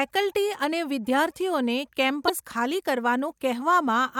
faculty અને વિદ્યાર્થીઓને campus ખાલી કરવાનું કહેવામાં